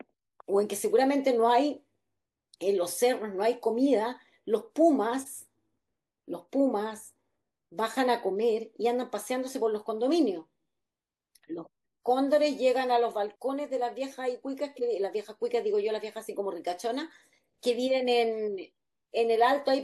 o en que seguramente no hay en los cerros no hay comida, los pumas, los pumas bajan a comer y andan paseándose por los condominios. Los cóndores llegan a los balcones de las viejas y cuicas, que, las viejas cuicas, digo yo, las viejas así como ricachonas, que viven en, en el alto ahí